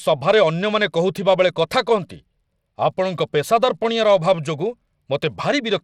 ସଭାରେ ଅନ୍ୟମାନେ କହୁଥିବାବେଳେ କଥା କହନ୍ତି, ଆପଣଙ୍କ ପେସାଦାରପଣିଆର ଅଭାବ ଯୋଗୁଁ ମୋତେ ଭାରି